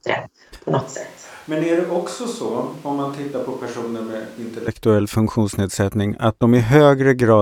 bättre något sätt. Men är det också så, om man tittar på personer med intellektuell funktionsnedsättning, att de i högre grad